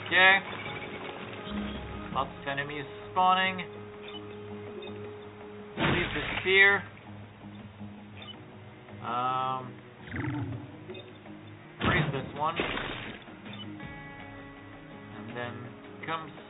Okay. Lots of enemies spawning. Please disappear. Um... Freeze this one. And then come